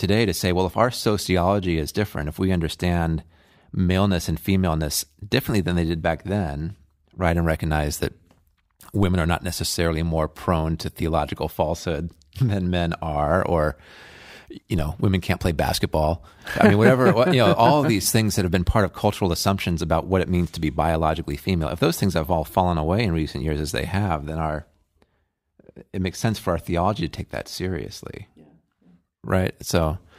today to say, well, if our sociology is different, if we understand maleness and femaleness differently than they did back then, right, and recognize that women are not necessarily more prone to theological falsehood than men are, or you know, women can't play basketball. I mean, whatever, you know, all of these things that have been part of cultural assumptions about what it means to be biologically female. If those things have all fallen away in recent years as they have, then our it makes sense for our theology to take that seriously. Yeah. Right? So,